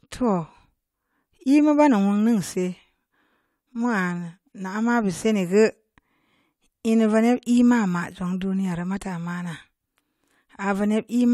to nyiiba unun seu nmə na'ama nsa na gə lnii vani lma'ama zeu duniyar matar amana a vənii lma